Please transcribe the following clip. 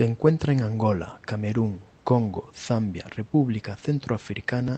encuentra en Angola, Camerún, Congo, Zambia, República Centroafricana